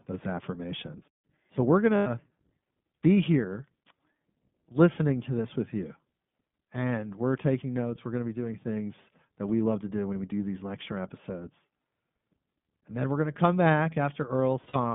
those affirmations. So we're going to be here listening to this with you. And we're taking notes. We're going to be doing things that we love to do when we do these lecture episodes. And then we're going to come back after Earl's talk.